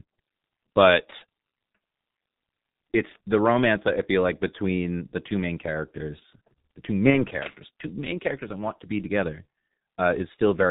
but it's the romance I feel like between the two main characters, the two main characters, two main characters I want to be together, uh, is still very